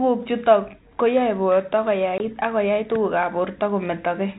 Tuguk chutok ko yae porto koyait ako yai tuguk ab porta kometokei